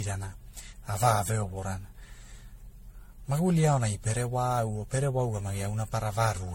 alirana, ava veovorana, maguli aonai pene wau o pere wo ugamagi auna para va ruga,